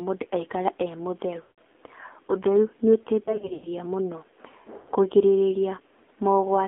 mũndũ aikare e mũtheru. Ũtheru nĩũteithagĩrĩria mũno, kũgĩrĩrĩria mogwati